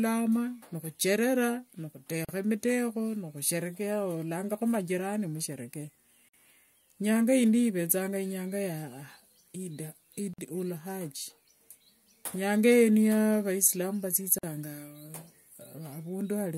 khulama khucherera nikhutekha mitekho, nikhusherekea, olanga majirani nimusherekea. Nyanga indi ivethanga nyanga ya idil ulkhaj. Nyanga eyo niya vaisilamu vathithanga avundu mbu